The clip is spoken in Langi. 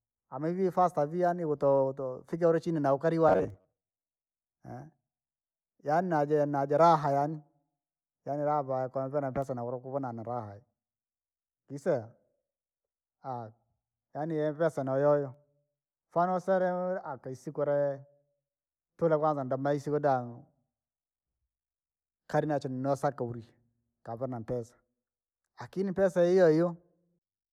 amaivi viani kuto to- fikira ili chini na ukali ware, yaani najie niji raha yaani. Yaani raha vo alikuwa na mpsesa naukuwava na naraha yaani. Iswea, yaani impesa nauyoyo, fwana uselele aka isiku lee. Tula kwanza ndo maisha ukudangi, kalinacho nosaka uri, kave na mpesa, lakini pesa hiyohiyo.